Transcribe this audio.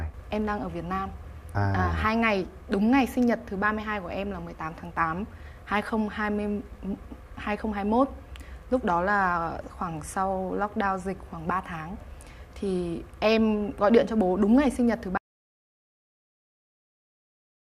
Em đang ở Việt Nam. À. À, hai ngày đúng ngày sinh nhật thứ 32 của em là 18 tháng 8 2020 2021 lúc đó là khoảng sau lockdown dịch khoảng 3 tháng thì em gọi điện cho bố đúng ngày sinh nhật thứ